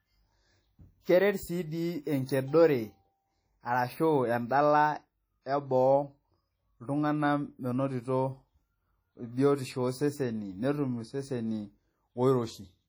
Keret sii dii enkedore ashu arashu endala eboo ltungana menotito biotisho oseseni, netum seseni oiroshi,